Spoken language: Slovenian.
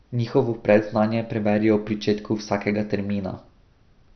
Njihovo predznanje preverijo ob pričetku vsakega termina.